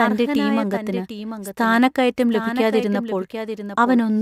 അർഹനായ തന്‍റെ ടീം അംഗത്തിന് സ്ഥാനക്കയറ്റം ലഭിക്കാതിരുന്നപ്പോൾ